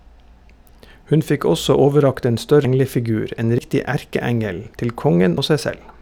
Hun fikk også overrakt en større englefigur, en riktig erkeengel, til kongen og seg selv.